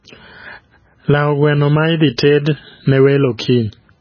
Lao gweno ma idhi ted ne welo kiny